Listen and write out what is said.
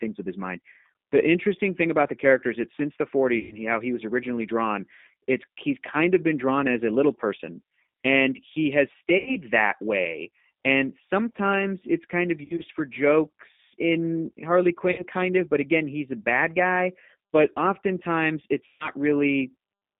things with his mind. The interesting thing about the character is that since the 40s he, how he was originally drawn, it's he's kind of been drawn as a little person, and he has stayed that way. And sometimes it's kind of used for jokes in Harley Quinn, kind of, but again, he's a bad guy but oftentimes it's not really